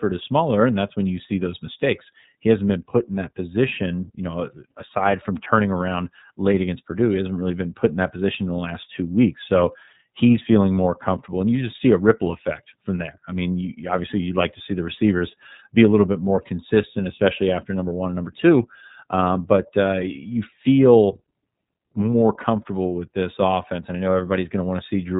is smaller. And that's when you see those mistakes. He hasn't been put in that position, you know, aside from turning around late against Purdue, he hasn't really been put in that position in the last two weeks. So he's feeling more comfortable and you just see a ripple effect from there i mean you, obviously you'd like to see the receivers be a little bit more consistent especially after number one and number two um, but uh, you feel more comfortable with this offense. And I know everybody's going to want to see Drew